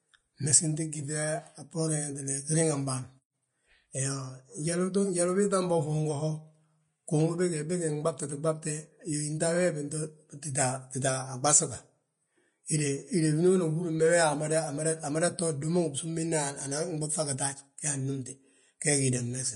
gyíŧe a bboorin giriŋim bàa ma. Njali uton, njalu ubiiŧam bo gungu ho, gungu bége, bége nɓabti, ɓabte, yóyi ta wee wi bito, tita tita a ɓasi ga, híde wiini uhúrim be wee wa amada to dumi ngi bsúmbini anan ɓuŧa gita haji ge anúmte, gee gi híde mmegsite.